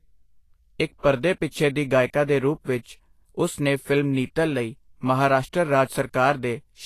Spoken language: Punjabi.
ਇੱਕ ਪਰਦੇ ਪਿੱਛੇ ਦੀ ਗਾਇਕਾ ਦੇ ਰੂਪ ਵਿੱਚ, ਉਸ ਨੇ ਫ਼ਿਲਮ ਨੀਤਲ ਲਈ ਮਹਾਰਾਸ਼ਟਰ ਰਾਜ ਸਰਕਾਰ ਦੇ